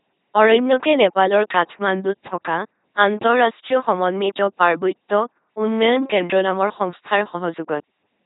অৰণ্যকে নেপালৰ কাঠমাণ্ডুত থকা আন্তৰাষ্ট্ৰীয় সমন্বিত পাৰ্বত্য উন্নয়ন কেন্দ্ৰ নামৰ সংস্থাৰ সহযোগত